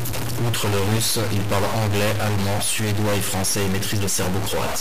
Outre le russe, il parle anglais, allemand, suédois et français et maîtrise le serbo-croate.